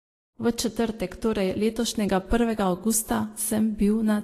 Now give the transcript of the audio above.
V četrtek, torej letošnjega prvega avgusta, sem bil na